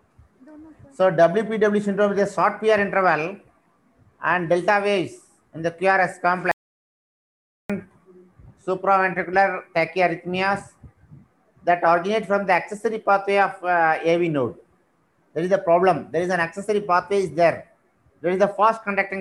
So WPW syndrome is a short PR interval and delta waves in the QRS complex recurrent supraventricular tachyarrhythmias that originate from the accessory pathway of uh, AV node. There is a problem. There is an accessory pathway is there. There is a fast conducting